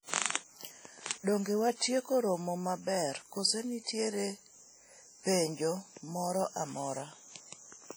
dong' watieko romo maber koso nitiere penjo moro amora ?